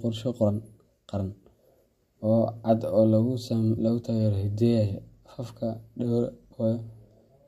qorshe qaran oo cad oo lagu taageerayo hiddaha, afafka hooyo,